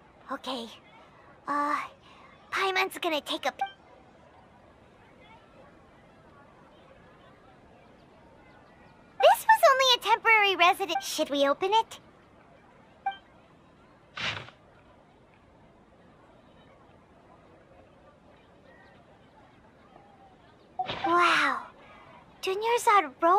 Okay. Uh, Paimon's gonna take a... This was only a temporary residence. Should we open it? Wow. Junior on wrote